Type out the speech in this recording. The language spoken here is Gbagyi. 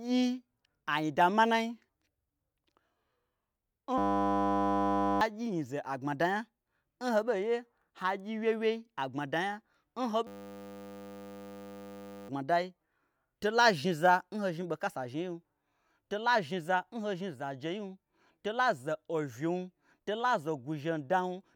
gyi anyida manai n hagyi nyize agbmadanya n ho ɓei ye ha gyi wyei wyei agbmada nya n ho gbmadai to la zhni za n ho zhni ɓo kasa zhniyim, tola zhniyza nho zhniza jeyim tolaze ovyim tolaze gwuzhei dam